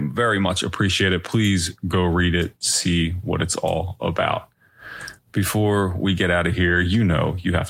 very much appreciate it. Please go read it, see what it's all about. Before we get out of here, you know you have